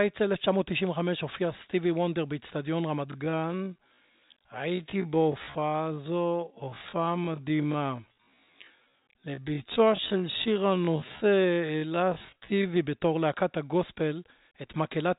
1995 הופיע סטיבי וונדר באיצטדיון רמת גן, הייתי בהופעה הזו, הופעה מדהימה. לביצוע של שיר הנושא העלה סטיבי בתור להקת הגוספל את מקהלת